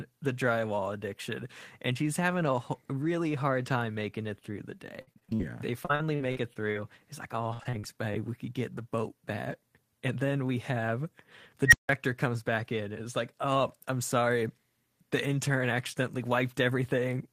the drywall addiction, and she's having a really hard time making it through the day. Yeah. They finally make it through. It's like, oh, thanks, babe. We could get the boat back. And then we have the director comes back in. It's like, oh, I'm sorry the intern accidentally wiped everything.